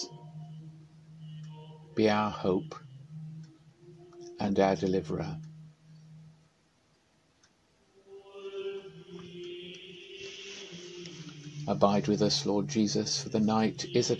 be our hope and our deliverer. Abide with us, Lord Jesus, for the night is at